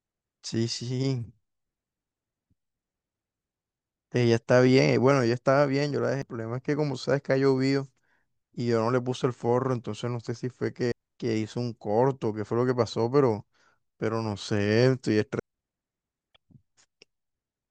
Sí, sí, sí, ella está bien. y Bueno, ella estaba bien, yo la dejé problema es que como sabes que ha llovido y yo no le puse el forro, entonces no sé si fue que, que hizo un corto, qué fue lo que pasó, pero, pero no sé, estoy estresado.